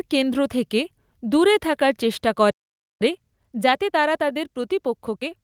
কেন্দ্র থেকে দূরে থাকার চেষ্টা করে, যাতে তারা তাদের প্রতিপক্ষকে পরাস্ত